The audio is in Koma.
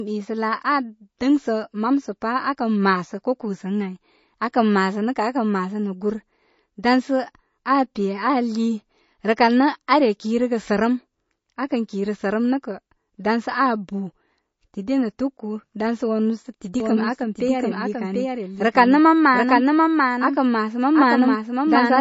ɓisə laa. aa dəsə mam sə pa aa kən maasə koo kuusə ə ai. A'a kən maasə nə' kə', aa kən maasə nə gur. Dan sə, aa pe aa lii. Rəkal nə aa re kirəgə sərəm. Aabar kən kirə sərəm nə' kə', dan sə aa buu tidi nə' tukuu. Dan sə wanu sə tidi ba' aa pey aa re liikə ani. Rəkal nə mam maanəm. Aakar kən maasə mam maanəm, dan sə